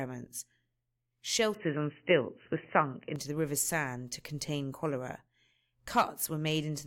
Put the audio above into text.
experiments. Shelters on stilts were sunk into the river's sand to contain cholera. Cuts were made into